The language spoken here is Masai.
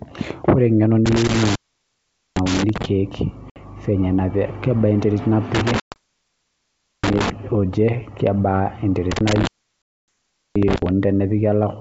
Orw engeno irkiek kebaa enterit napiki oje kebaa enterit tenepiki olakuta